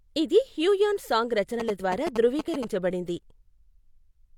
ఇది Hiuen Tsang రచనల ద్వారా ధృవీకరించబడింది.